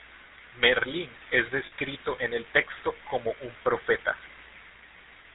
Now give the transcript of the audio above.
Merlín es descrito en el texto como un profeta.